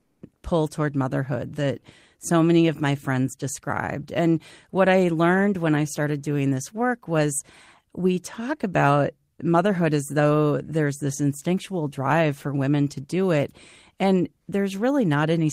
pull toward motherhood that so many of my friends described. And what I learned when I started doing this work was we talk about motherhood as though there's this instinctual drive for women to do it. And there's really not any